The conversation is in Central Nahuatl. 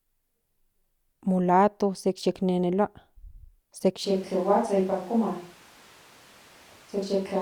molato se yiknenelia se yitlahuazol sek yinenelua nipan komal se kintlalia